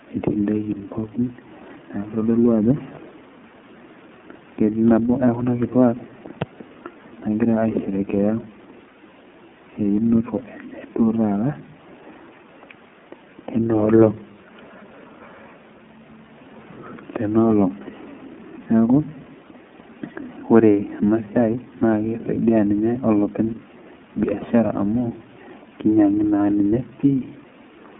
netii indaikin pookin niaku kitodolu ajo ketii nabo ekuna kituak nagira aisherekea einoto enye duo taata teina olong tena olong neaku ore ena siai naa kisaidia ninye olopeny biashara amu kinyiang'i naa ninye pii